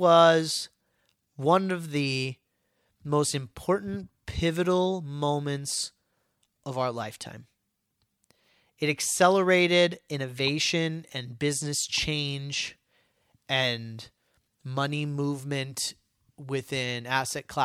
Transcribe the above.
was one of the most important pivotal moments of our lifetime. It accelerated innovation and business change and money movement within asset